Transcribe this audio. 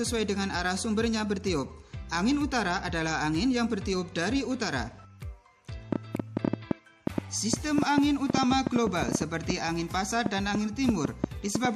sesuai dengan arah sumbernya bertiup. Angin utara adalah angin yang bertiup dari utara. Sistem angin utama global seperti angin pasat dan angin timur disebabkan